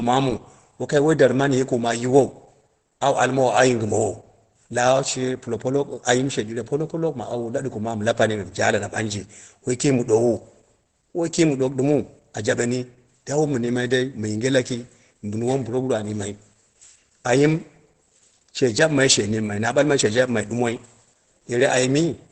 mamun kai woi darma mani yiwow ama awu almowo, awu yingɨmowou, lawa shire polopolok gɨn ayim she ɗiune polopolok ma awo la ɗuko mamu ma tapanii me jalana ɗangje woi kii mɨ ɗuwali, woi kii mɨ ɗok ɗɨmɨu a jaɓeni ɗai wom min yimmai dai mɨ yinge laki mɨ bin wo puroguru an jimai ayim sle jabɨmai, she nimmai, mɨ na ɓalmai she jaɓɨmai ɗumoi yere ayimmi